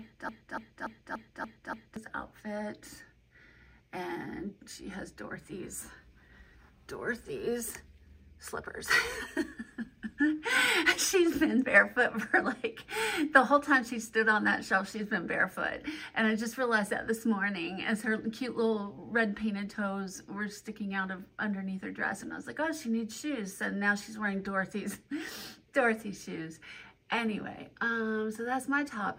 outfit. And she has Dorothy's, Dorothy's slippers. she's been barefoot for like the whole time she stood on that shelf she's been barefoot and i just realized that this morning as her cute little red painted toes were sticking out of underneath her dress and i was like oh she needs shoes so now she's wearing dorothy's dorothy's shoes Anyway, um, so that's my top